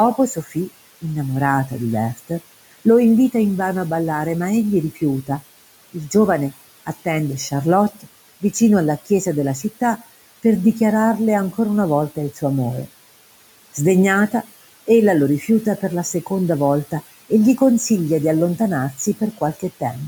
dopo Sophie, innamorata di Werther, lo invita invano a ballare, ma egli rifiuta. Il giovane attende Charlotte vicino alla chiesa della città per dichiararle ancora una volta il suo amore. Sdegnata, ella lo rifiuta per la seconda volta e gli consiglia di allontanarsi per qualche tempo.